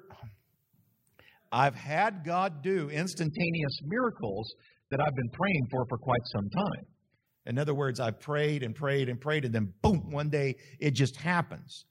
I've had God do instantaneous miracles that I've been praying for for quite some time. In other words, I've prayed and prayed and prayed, and then boom, one day it just happens.